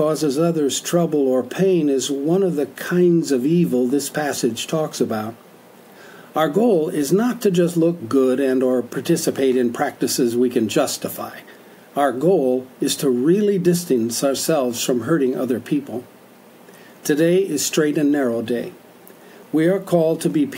causes others trouble or pain is one of the kinds of evil this passage talks about. Our goal is not to just look good and or participate in practices we can justify. Our goal is to really distance ourselves from hurting other people. Today is straight and narrow day. We are called to be